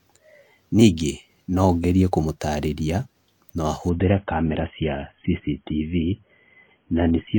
Ningĩ nongerie kũmũtarĩria noahũthĩre kamera cia CCTV na nĩcio